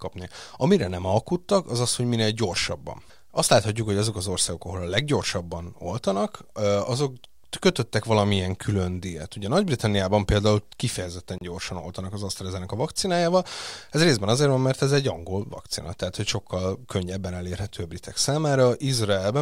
megkapni. Amire nem alkudtak, az az, hogy minél gyorsabban. Azt láthatjuk, hogy azok az országok, ahol a leggyorsabban oltanak, azok kötöttek valamilyen külön díjat. Ugye Nagy-Britanniában például kifejezetten gyorsan oltanak az AstraZeneca vakcinájával. Ez részben azért van, mert ez egy angol vakcina, tehát hogy sokkal könnyebben elérhető a britek számára. Izraelben